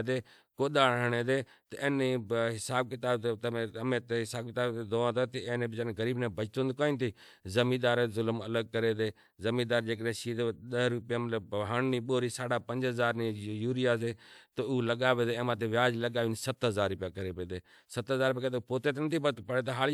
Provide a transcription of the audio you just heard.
تے کوڈاڑ ہنڑیں تے اینے حساب کتاب تھیں زوئاں تا تو غریب ناں بچتو ئکائیں نتھی زمیندار ظلم الگ کرے سے جے یوریا ری بوری سادہا پنج ہزار ری تو لگائے ساڈہا ست ہزار ای